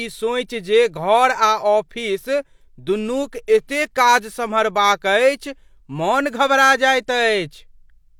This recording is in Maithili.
सोचि जे घर आ ऑफिस दुनूक एतेक काज सम्हारबाक अछि, मन घबरा जाइत अछि।